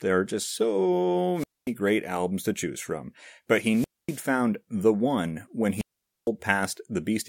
There are just so great albums to choose from. But found the one when past the Beastie